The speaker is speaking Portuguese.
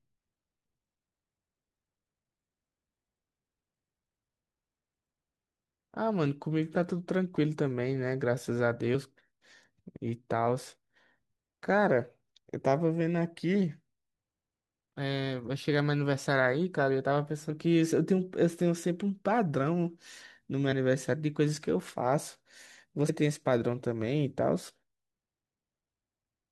Ah, mano, comigo tá tudo tranquilo também, né? Graças a Deus e tal. Cara, eu tava vendo aqui, é, vai chegar meu aniversário aí, cara, e eu tava pensando que isso- eu tenho, eu tenho sempre um padrão no meu aniversário de coisas que eu faço. Você tem esse padrão também e tal?